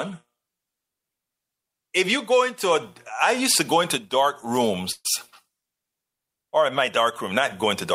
If you go into a, I used to go into dark rooms or in my dark room, not going to